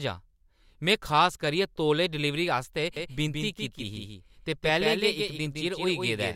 आं। में खास करियै तौले डलीवरी आस्तै विनती कीती ही, ते पैह्‌लें गै इक दिन चिर होई गेदा ऐ!